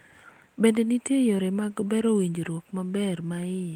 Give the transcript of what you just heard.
bende nitie yore mag bero winjruok maber ma iye?